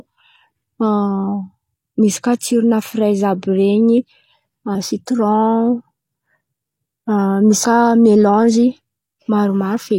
misy kà tsirona fraizy àby ren̈y, sitrôn, misy kà melanzy maromaro